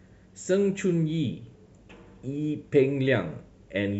Sng Choon Yee Ee Peng Liang and